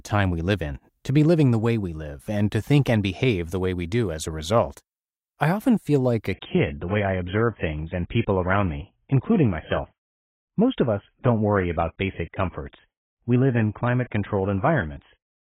time we live in, to be living the way we live, and to think and behave the way we do as a result. I often feel like a kid the way I observe things and people around me, including myself. Most of us don't worry about basic comforts. We live in climate controlled environments.